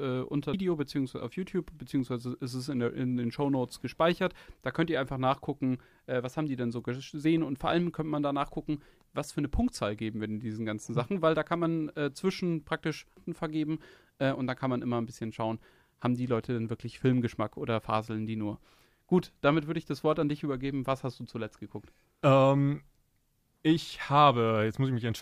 äh, unter Video beziehungsweise auf YouTube beziehungsweise ist es in, der, in den Show Notes gespeichert. Da könnt ihr einfach nachgucken, äh, was haben die denn so gesehen und vor allem könnte man da nachgucken, was für eine Punktzahl geben wir in diesen ganzen mhm. Sachen, weil da kann man äh, zwischen praktisch Punkten vergeben äh, und da kann man immer ein bisschen schauen, haben die Leute denn wirklich Filmgeschmack oder faseln die nur? Gut, damit würde ich das Wort an dich übergeben. Was hast du zuletzt geguckt? Ähm, ich habe, jetzt muss ich mich